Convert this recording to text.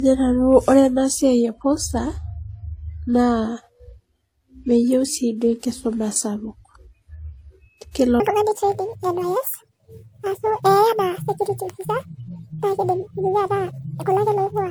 Ajo nanu ore ena siai e poster naa meyieu siiduo enkisuma sapuk, kelo oltungani training NYS ee anaa security officer naa kidim ninye ataa Kuna ake loingua